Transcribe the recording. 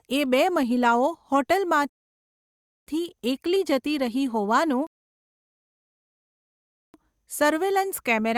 એ બે મહિલાઓ હોટલમાંથી એકલી જતી રહી હોવાનું સર્વેલન્સ